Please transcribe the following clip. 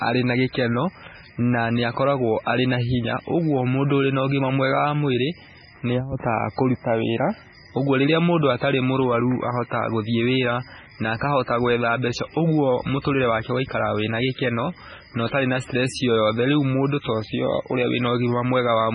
arĩ na gĩkeno, na nĩ akoragwo erĩ na hinya. Ũguo mũndo ũrĩ na ũgima mwega wa mwĩrĩ nĩ ahotaga kũruta wĩra, ũguo rĩrĩa mũndũ atarĩ mũrwaru ahotaga gũthiĩ wĩra na akahota gwetha mbeca, ũguo mũtũrĩre wake ũgaika wĩna gĩkeno, na ũtarĩ na stress o yothe. Rĩu mũndũ ta ũcio ũrĩa wĩna ũgima mwega wa